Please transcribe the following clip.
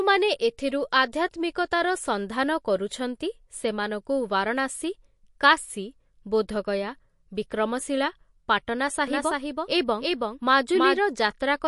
ଯେଉଁମାନେ ଏଥିରୁ ଆଧ୍ୟାତ୍ମିକତାର ସନ୍ଧାନ କରୁଛନ୍ତି, ସେମାନଙ୍କୁ ବାରଣାସୀ, କାଶୀ, ବୋଧଗୟା, ବିକ୍ରମଶିଳା, ପାଟନା ସାହିବ ଏବଂ ମାଜୁଲୀର ଯାତ୍ରା